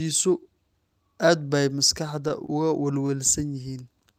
aad bay maskaxda uga welwelsan yihiin.